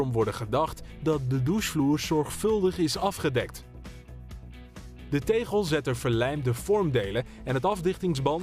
erom worden gedacht dat de douchevloer zorgvuldig is afgedekt. De tegelzetter verlijmt de vormdelen en het afdichtingsband